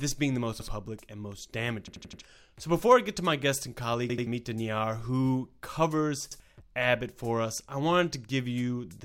this being the most public and most damaging. So before I get to my guest and colleague Namita Nair, who covers Abbott for us. I wanted to give you the